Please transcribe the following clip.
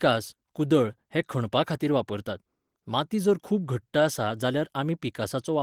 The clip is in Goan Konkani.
पिकास, कुदळ हे खणपा खातीर वापरतात. माती जर खूब घट्ट आसा जाल्यार आमी पिकासाचो